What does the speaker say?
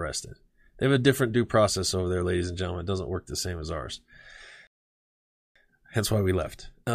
arrested. They have a different due process over there, ladies and gentlemen. It doesn't work the same as ours. Hence why we left.